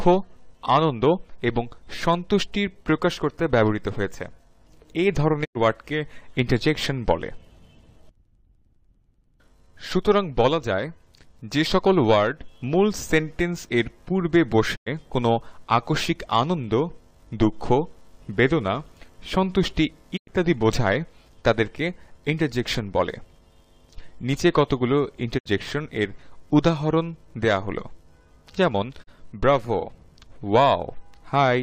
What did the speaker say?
আনন্দ এবং সন্তুষ্টির প্রকাশ করতে ব্যবহৃত হয়েছে এই ধরনের ওয়ার্ডকে ইন্টারজেকশন বলে সুতরাং বলা যায় যে সকল ওয়ার্ড মূল সেন্টেন্স এর পূর্বে বসে কোনো আকস্মিক আনন্দ দুঃখ বেদনা সন্তুষ্টি ইত্যাদি বোঝায় তাদেরকে ইন্টারজেকশন বলে নিচে কতগুলো ইন্টারজেকশন এর উদাহরণ দেয়া হলো যেমন ব্রাভো ওয়াও হাই